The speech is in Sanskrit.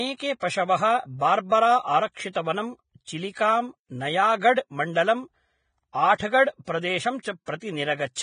अनेके पशवः बार्बराआरक्षितवनं, चिलिकां, नयागढ्मण्डलं, आठगढ्‌प्रदेशं च प्रति निरगच्छन्